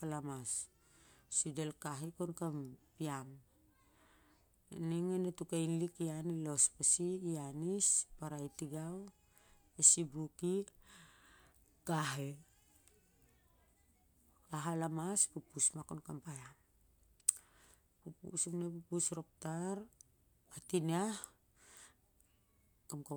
a lamas su del kah i kon kam piam, ning a natuk ain lik i an i los pasi i is i parai tigau i sibuki i kah i, kah arop i pupus ma kon kam paiam pupur rop tar nakam